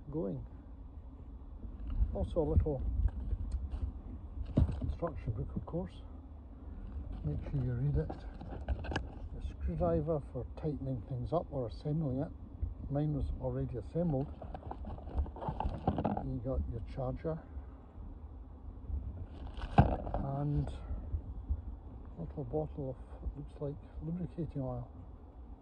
going also a little instruction book, of course. Make sure you read it. A screwdriver for tightening things up or assembling it. Mine was already assembled. You got your charger and a little bottle of looks like lubricating oil.